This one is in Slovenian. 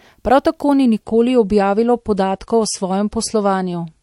Prav tako ni nikoli objavilo podatkov o svojem poslovanju.